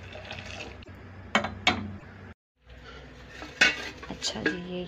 अच्छा जी ये